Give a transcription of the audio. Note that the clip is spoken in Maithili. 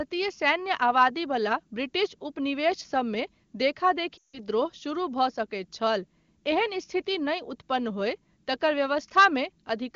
भारतीय सैन्य आबादी बला ब्रिटिश उपनिवेश सबमे देखादेखी विद्रोह शुरु भऽ सकैत छल, एहन स्थिति नहि उतपन्न होय तकर व्यवस्थामे